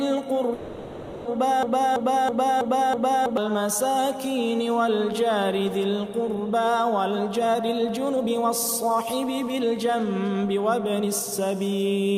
القربى والمساكين والجار ذي القربى والجار الجنب والصاحب بالجنب وابن السبيل